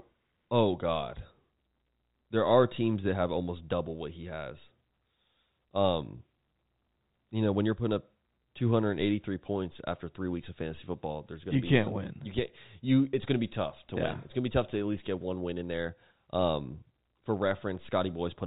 oh god, there are teams that have almost double what he has. Um, you know when you're putting up 283 points after three weeks of fantasy football, there's going to be you can't some, win. You can't you. It's going to be tough to yeah. win. It's going to be tough to at least get one win in there. Um, for reference, Scotty Boy's putting